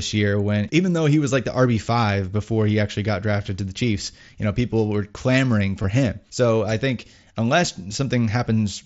this year when even though he was like the RB5 before he actually got drafted to the Chiefs, you know, people were clamoring for him. So I think unless something happens